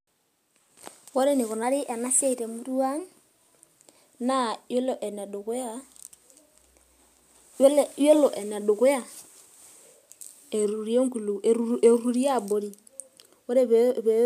ore eneikunari ena siai temurua ang'.naa iyolo ene dukuya, eturi abori. ore pee